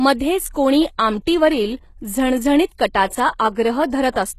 मध्येच कोणी आमटीवरील झणझणीत कटाचा आग्रह धरत असतो.